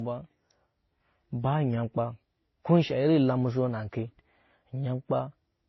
ba ba anyankpa ko ensha iri elaŋ musu we na ŋke anyamkpa